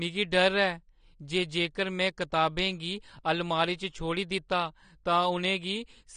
मिगी डर ऐ जे जेकर में कताबें गी अलमारी च छोड़ी दित्ता, तां उ'नेंगी